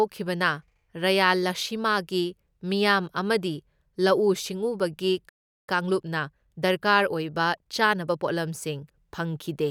ꯊꯣꯛꯈꯤꯕꯅ, ꯔꯌꯥꯂꯁꯤꯃꯥꯒꯤ ꯃꯤꯌꯥꯝ ꯑꯃꯗꯤ ꯂꯧꯎ ꯁꯤꯡꯎꯕꯒꯤ ꯀꯥꯡꯂꯨꯞꯅ ꯗꯔꯀꯥꯔ ꯑꯣꯢꯕ ꯆꯥꯅꯕ ꯄꯣꯠꯂꯝꯁꯤꯡ ꯐꯪꯈꯤꯗꯦ꯫